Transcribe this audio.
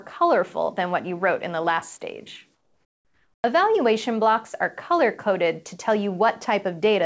colorful than what you wrote in the last stage. Evaluation blocks are color-coded to tell you what type of data